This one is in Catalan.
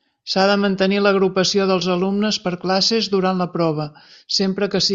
S'ha de mantenir l'agrupació dels alumnes per classes durant la prova, sempre que